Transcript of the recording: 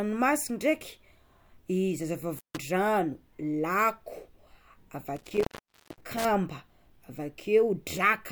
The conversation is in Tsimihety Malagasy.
ranomasigny ndraiky: zazavavin-drano, lako, avakeo akamba, avakeo drakaka.